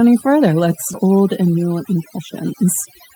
any further, let's old and new impressions.